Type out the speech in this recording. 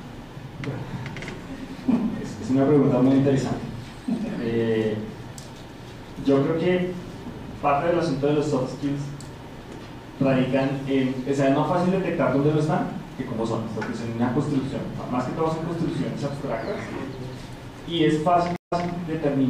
Es una pregunta muy interesante. Eh, yo creo que parte del asunto de los soft skills radican en, o sea, es más fácil detectar dónde no están que cómo son, porque son una construcción, más que todo son construcciones abstractas, y es fácil determinar,